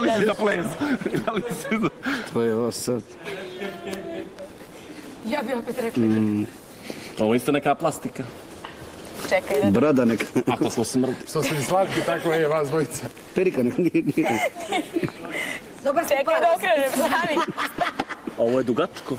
li si za ples? da li si za... To je ovo sad. Ja bi opet rekla. Mm. Ovo isto neka plastika. Čekaj da... Brada neka. Ako smo smrti. Što ste mi slatki, tako je vas dvojica. Perika neka nije. Dobar, čekaj da okrenem, stani. Ovo je dugačko.